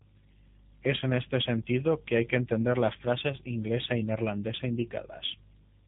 Es en este sentido que hay que entender las frases inglesa y neerlandesa indicadas.